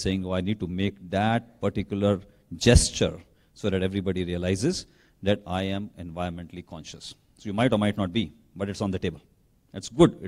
saying, oh, I need to make that particular gesture so that everybody realizes that I am environmentally conscious. So you might or might not be, but it's on the table. It's good,